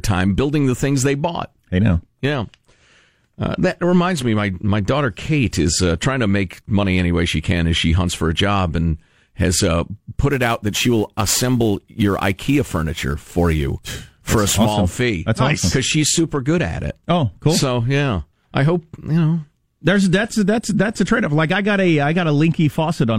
time building the things they bought. I know. Yeah. Uh, that reminds me, my, my daughter Kate is uh, trying to make money any way she can as she hunts for a job and has uh, put it out that she will assemble your IKEA furniture for you for That's a small awesome. fee. That's nice because she's super good at it. Oh, cool. So yeah, I hope you know. There's that's that's that's a trade off. Like I got a I got a linky faucet on